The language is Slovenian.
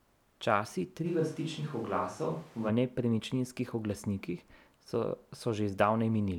Časi trivrstičnih oglasov v nepremičninskih oglasnikih so že zdavnaj minili.